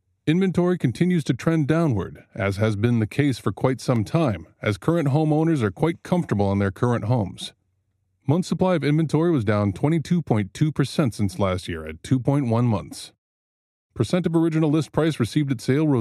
Inventory continues to trend downward, as has been the case for quite some time, as current homeowners are quite comfortable in their current homes. Month supply of inventory was down 22.2% since last year at 2.1 months. Percent of original list price received at sale rose